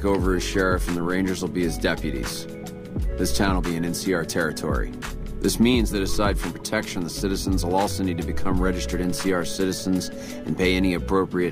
over as sheriff, and the rangers will be his deputies this town will be in NCR territory. This means that aside from protection, the citizens will also need to become registered NCR citizens and pay any appropriate